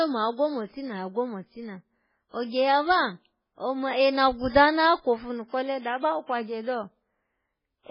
ma gwo maltina agwo maltina ogye yaba, omo-ena gwuda maltina ogye yaba, omo-ena gwuda ana wa kwofunu kole do, aba wa kwagye do